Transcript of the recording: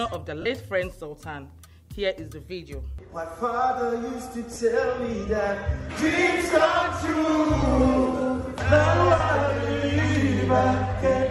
of their late friend Sultan. Here is the video. My father used to tell me that dreams come true. Now I believe I can